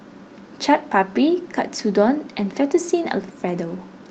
Chaat Papri Katsudon and Fettuccine Alfredo